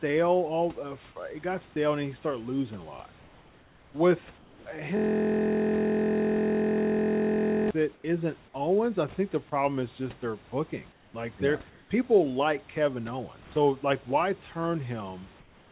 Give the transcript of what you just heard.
All uh, it got stale, and he started losing a lot with him it isn't Owens. I think the problem is just their booking. Like yeah. there, people like Kevin Owens. So like, why turn him